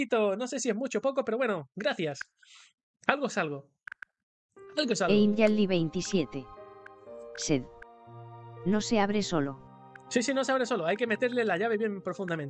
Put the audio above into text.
dinerito. No sé si es mucho o poco, pero bueno, gracias. Algo es algo. Algo es 27. Sed. No se abre solo. Sí, sí, no se abre solo. Hay que meterle la llave bien profundamente.